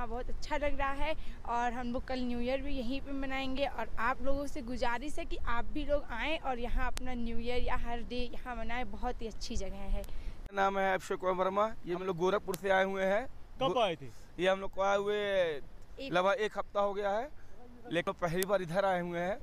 बहुत अच्छा लग रहा है और हम लोग कल न्यू ईयर भी यहीं पे मनाएंगे और आप लोगों से गुजारिश है कि आप भी लोग आएँ और यहाँ अपना न्यू ईयर या हर डे यहाँ मनाएं बहुत ही अच्छी जगह है नाम है अभिषेक वर्मा ये हम लोग गोरखपुर से आए हुए हैं कब आए थे ये हम लोग को आए हुए लगभग एक हफ्ता हो गया है लेकिन पहली बार इधर आए हुए हैं